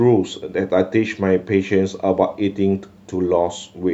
rules that I teach my patients about eating to lose weight